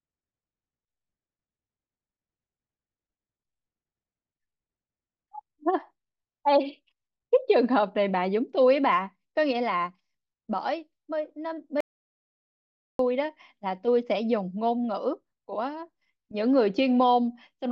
Ê, cái trường hợp này bà giống tôi ấy bà có nghĩa là bởi mới nó mới tôi đó là tôi sẽ dùng ngôn ngữ của những người chuyên môn xong